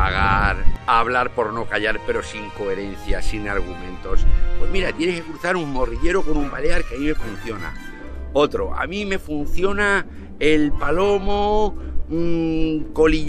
divagar, a hablar por no callar, pero sin coherencia, sin argumentos. Pues mira, tienes que cruzar un morrillero con un balear que a mí me funciona. Otro, a mí me funciona el palomo un